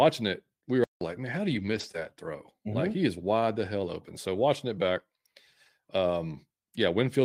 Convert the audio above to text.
watching it, we were like, man, how do you miss that throw? Mm-hmm. Like, he is wide the hell open. So, watching it back, um, yeah, Winfield's